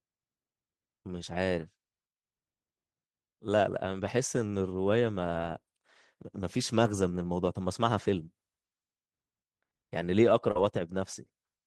مش عارف لا لا انا بحس ان الروايه ما ما فيش مغزى من الموضوع طب ما اسمعها فيلم يعني ليه اقرا واتعب نفسي